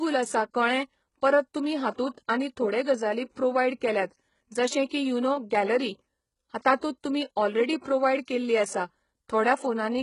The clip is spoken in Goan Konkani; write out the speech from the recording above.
आसा कळ्ळें परत तुमी हातूंत आनी थोडे गजाली प्रोवायड केल्यात जशे की युनो गॅलरी तातूंत तुमी ऑलरेडी प्रोवायड केल्ली आसा थोड्या फोनांनी